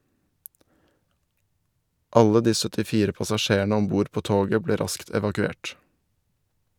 Alle de 74 passasjerne om bord på toget ble raskt evakuert.